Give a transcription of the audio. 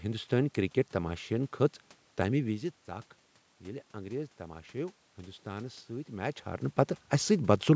ہندوستٲنۍ کرکٹ تماشِین کھٔژ تمہ وز ژکھ ییلِہ انگریز تماشٲیو ہندوستانس سۭتۍ میچ ہارنہٕ پتہٕ اسہ سۭتۍ بدسلوکی